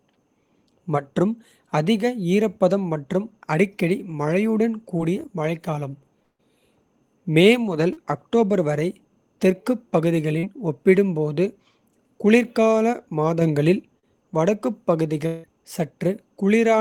மற்றும். அதிக ஈரப்பதம் மற்றும் அடிக்கடி மழையுடன் கூடிய. மழைக்காலம் மே முதல் அக்டோபர் வரை. தெற்குப் பகுதிகளுடன் ஒப்பிடும்போது குளிர்கால. மாதங்களில் வடக்குப் பகுதிகள் சற்று குளிரான.